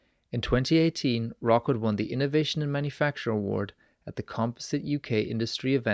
In 2018, Rockwood won the Innovation in Manufacture Award at the Composite UK Industry